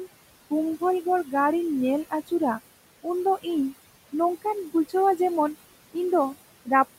ᱠᱩᱢᱵᱷᱚᱞᱜᱚᱲ ᱜᱟᱲ ᱤᱧ ᱧᱮᱞ ᱟᱹᱪᱩᱨᱟ ᱩᱱᱫᱚ ᱤᱧ ᱱᱚᱝᱠᱟᱧ ᱵᱩᱡᱷᱟᱹᱣᱟ ᱡᱮᱢᱚᱱ ᱤᱧᱫᱚ ᱨᱟᱹᱯᱩᱫ